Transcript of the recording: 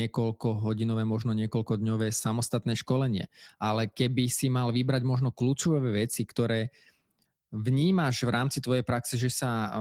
niekoľko hodinové, možno niekoľko dňové samostatné školenie. Ale keby si mal vybrať možno kľúčové veci, ktoré vnímaš v rámci tvojej praxe, že sa e,